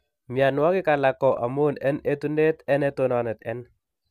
Mianwagik alak ko amun en etunet ne tononat en